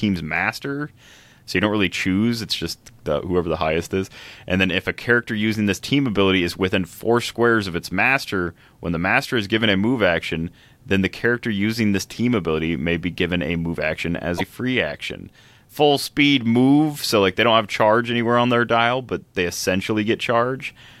team's master. So you don't really choose; it's just the, whoever the highest is. And then if a character using this team ability is within four squares of its master, when the master is given a move action, then the character using this team ability may be given a move action as a free action. Full speed move, so like they don't have charge anywhere on their dial, but they essentially get charge.